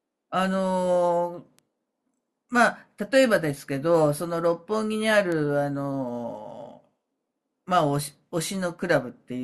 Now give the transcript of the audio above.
あのーまあ、例えばですけど、その六本木にある、あのーまあ、推し、推しのクラブって言